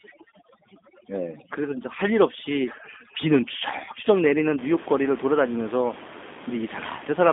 예, 그래서 이제 할 일 없이 비는 추적 추적 내리는 뉴욕 거리를 돌아다니면서 이제 이 사람 저 사람